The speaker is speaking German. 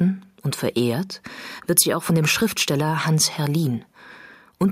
und verehrt wird sie auch von dem Schriftsteller Hans Herlin. Und